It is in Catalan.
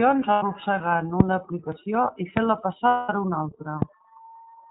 arrossegant una aplicació i fent-la passar per una altra.